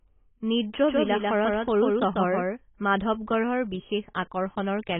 নিদ্ৰবিলাসৰত সৰু চহৰ মাধৱগঢ়ৰ বিশেষ আকৰ্ষণৰ